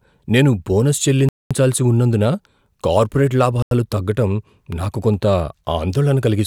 నేను బోనస్ చెల్లించాల్సి ఉన్నందున కార్పొరేట్ లాభాలు తగ్గటం నాకు కొంత ఆందోళన